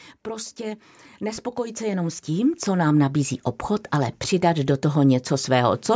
Prostě nespokojit se jenom s tím, co nám nabízí obchod, ale přidat do toho něco svého, což